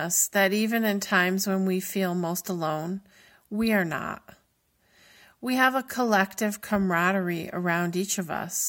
us that even in times when we feel most alone, we are not. We have a collective camaraderie around each of us,